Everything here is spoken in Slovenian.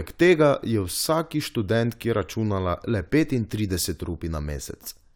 tega je vsaki študentki računala le petintrideset rupij na mesec.